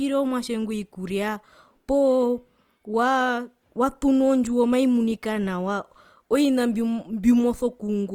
omwatje ngwi ovikuria poo waa watunu ondjiwo maimunika nawa ovina mbimo mbimoso kungura